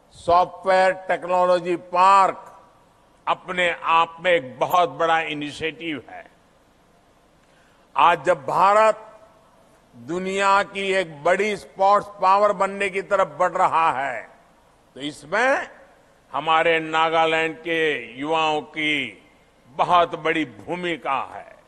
software technology park अपने आप में एक बहुत बड़ा इनिशिएटिव है आज जब भारत दुनिया की एक बड़ी स्पोर्ट्स पावर बनने की तरफ बढ़ रहा है तो इसमें हमारे नागालैंड के युवाओं की बहुत बड़ी भूमिका है